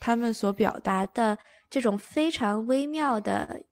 他们所表达的这种非常微妙的